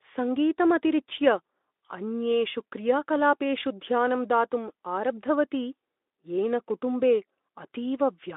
सङ्गीतम् अतिरिच्य अन्येषु क्रियाकलापेषु ध्यानं दातुम् आरब्धवती येन कुटुम्बे अतीव